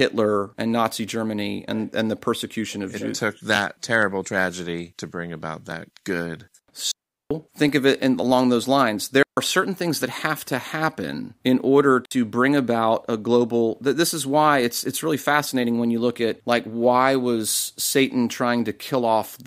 Hitler and Nazi Germany and, and the persecution of it Jews. It took that terrible tragedy to bring about that good so think of it in, along those lines. There are certain things that have to happen in order to bring about a global. Th- this is why it's it's really fascinating when you look at like why was Satan trying to kill off the